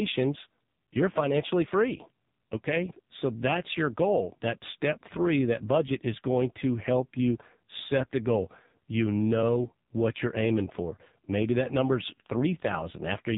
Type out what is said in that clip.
obligations, you're financially free. Okay. So that's your goal. That step three, that budget is going to help you set the goal. You know what you're aiming for. Maybe that number's 3,000 after